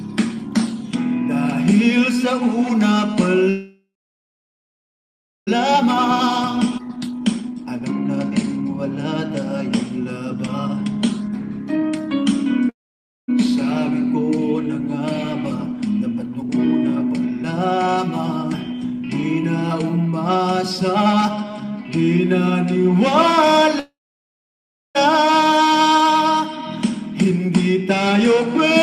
sa una pa lamang Alam natin wala tayong laban Sabi ko na nga ba Dapat nung una pa lamang Di na umasa Di na niwala Hindi tayo